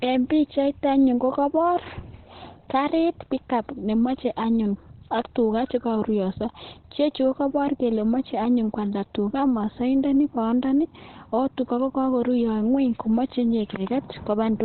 En bichait anyun kokabar karit pikup anyun ak tuga chekaruyoiso ichechu kokabar anyu Kole mache kwalda tuga masaindani bayandani akotuga kokakoruyoiso ngweny komache keket Koba